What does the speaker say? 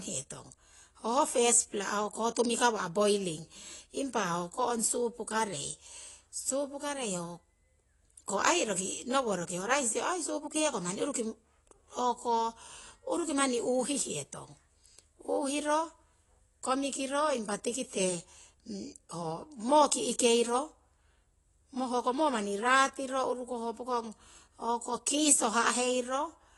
hetong hoho tumikawa' ho poiring ngawarei, impa hoko ong supukarei, supukarei ko ai roki nowo roki ho raisi ai supukihe manni uruki huhetong, uuhiro komikiro impa tikite ho. mo ki'keiro hoko mo manni urukoh raatiro ho kiiso ha'heiro